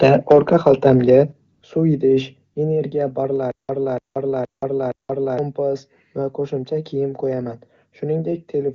orqa xaltamga suv idish, energiya barlari, kompas va qo'shimcha kiyim qo'yaman. Shuningdek,